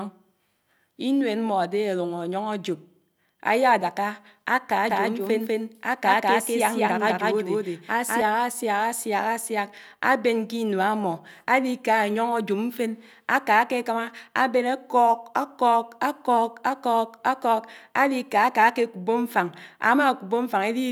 Ínuén mmódé áluñó áyóñ ájob, áyádáká áká ájob mfén áká k'síák ñdák ájob ádé ásiák ásiák ásiák ásiák, ábén k'ínuá ámmó áríká áyóñ ájob mfén áká ákékámá ábén ákók ákók ákók ákók ákók, áriká áká k'kukpo mfáñ, ámá kukpo mfáñ